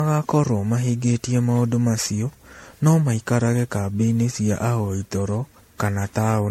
magaakorũo mahingĩtie maũndũ macio no maikarage kambĩ-inĩ cia ahoi toro kana